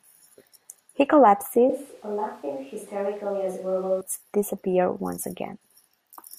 He collapses, laughing hysterically as robots disappear once again.